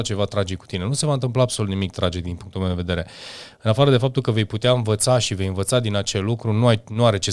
ceva tragic cu tine. Nu se va întâmpla absolut nimic tragic din punctul meu de vedere. În afară de faptul că vei putea învăța și vei învăța din acel lucru, nu, ai, nu are ce